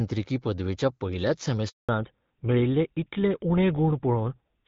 पदवेच्या पयल्याच सॅमिस्टरांत मेळिल्ले इतले उणे गूण पळोवन